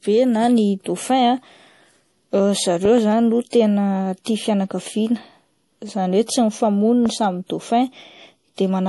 be na ny dauphin ah zareo zany aloha tena tia fianakaviana izany hoe tsy mifamono ny samy dauphin de